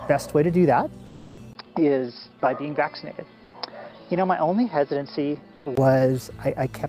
best way to do that is by being vaccinated. You know, my only hesitancy was I, I kept